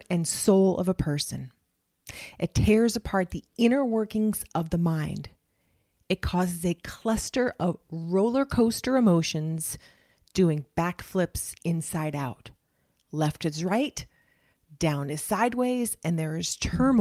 and soul of a person. It tears apart the inner workings of the mind. It causes a cluster of roller coaster emotions doing backflips inside out, left is right, down is sideways, and there is